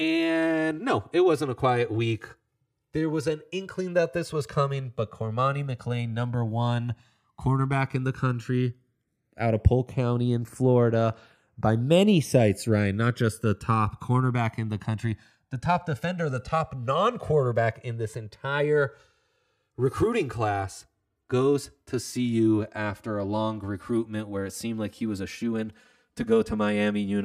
and no, it wasn't a quiet week. There was an inkling that this was coming, but Cormani McClain, number one cornerback in the country, out of Polk County in Florida, by many sites, Ryan, not just the top cornerback in the country, the top defender, the top non quarterback in this entire recruiting class, goes to CU after a long recruitment where it seemed like he was a shoe in to go to Miami